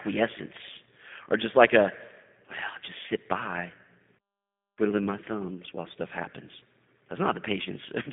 acquiescence or just like a, well, I'll just sit by, twiddling my thumbs while stuff happens. That's not the patience of